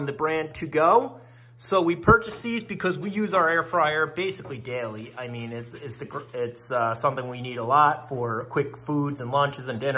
the brand To Go. So we purchased these because we use our air fryer basically daily. I mean, it's it's the, it's uh, something we need a lot for quick foods and lunches and dinners